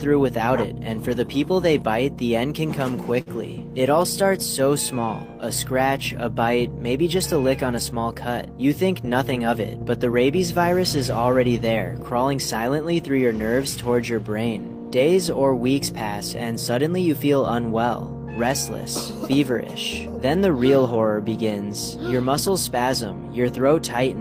through without it, and for the people they bite, the end can come quickly. It all starts so small, a scratch, a bite, maybe just a lick on a small cut. You think nothing of it, but the rabies virus is already there, crawling silently through your nerves towards your brain. Days or weeks pass, and suddenly you feel unwell restless, feverish. Then the real horror begins. Your muscles spasm, your throat tightens